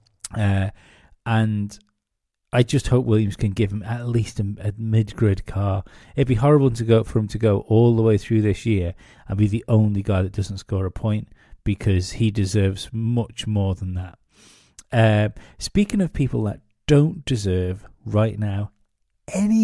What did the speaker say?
Uh, and I just hope Williams can give him at least a, a mid grid car. It'd be horrible to go for him to go all the way through this year and be the only guy that doesn't score a point because he deserves much more than that. Uh, speaking of people that don't deserve right now any